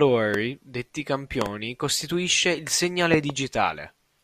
valori, detti campioni, costituisce il segnale digitale.